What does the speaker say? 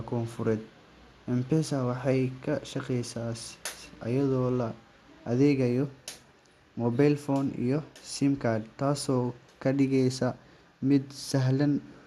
Koonfureed. M-Pesa waxay ka shaqeysaa iyadoo la adeegsanayo mobile phone iyo SIM card, taasoo ka dhigaysa mid sahlan